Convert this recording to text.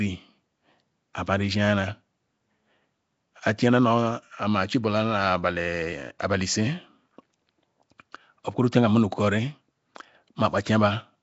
rk abarzzzkayara atiyaha ma jibarla nu aba li isie obukeri otu oka kiyem monokwukuri nma kpatiya ba